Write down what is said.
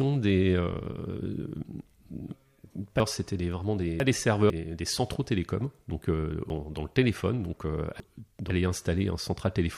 des pas des serveurs, c'était vraiment des, centraux télécoms, donc euh, dans, le téléphone. Donc, euh, aller installer un central